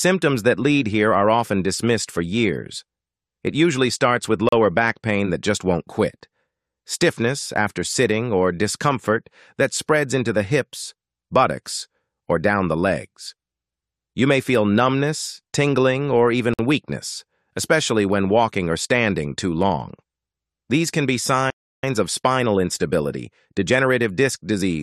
symptoms that lead here are often dismissed for years. It usually starts with lower back pain that just won't quit, stiffness after sitting or discomfort that spreads into the hips, buttocks, or down the legs. You may feel numbness, tingling, or even weakness, especially when walking or standing too long. These can be signs of spinal instability, degenerative disc disease,